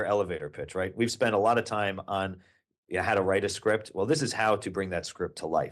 elevator pitch, right? We've spent a lot of time on you know, how to write a script. Well, this is how to bring that script to life,